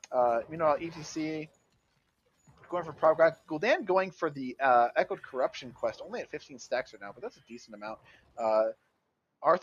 Uh, meanwhile, ETC going for Pravgat Gul'dan, going for the uh, Echoed Corruption quest, only at 15 stacks right now, but that's a decent amount. Uh, Arthas